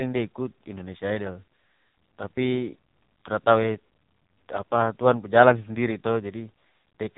de ikut indonesia idol. Tapi, tra tau e apa tuhan pu jalan sendiri to jadi de